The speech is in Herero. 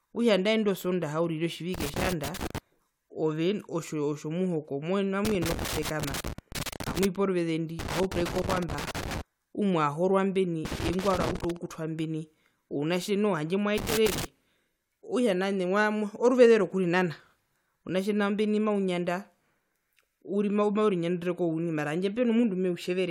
okutj andae ino sondaha uriri otjiveke tjaanda ove otjo muhoko mamuyenene okusekama amwii umwe ahorwa mbeni warwe autu okukutwa mbeni ounatje noho handje mwaterere okutja nao ene mwa oruveze rokurinana ounatje mbena uri maurinyandere kuwouni mara uno mundu ngumeutjevere